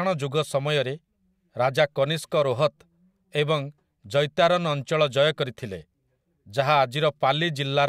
ଯୁଗ ସମୟରେ, ରାଜା କନିଷ୍କ ରୋହତ୍ ଏବଂ ଜୈତାରନ୍ ଅଞ୍ଚଳ ଜୟ କରିଥିଲେ, ଯାହା ଆଜିର ପାଲି ଜିଲ୍ଲାର